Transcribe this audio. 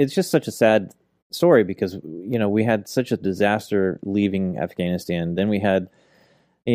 it's just such a sad story because you know we had such a disaster leaving Afghanistan. Then we had, you